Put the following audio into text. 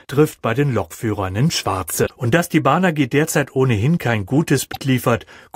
trifft bei den Lokführern in Schwarze. Und dass die Bahn AG derzeit ohnehin kein gutes Bild liefert,